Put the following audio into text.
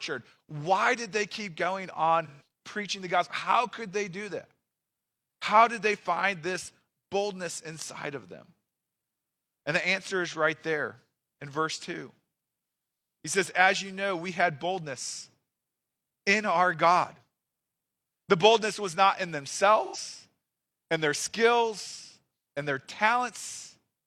Why did they keep going on preaching the gospel? How could they do that? How did they find this boldness inside of them? And the answer is right there in verse 2. He says, As you know, we had boldness in our God. The boldness was not in themselves and their skills and their talents